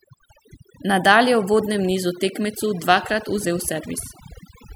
Nadal je v uvodnem nizu tekmecu dvakrat vzel servis.